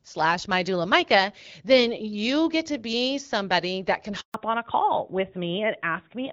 slash my doula Micah, then you get to be somebody that can hop on a call with me and ask me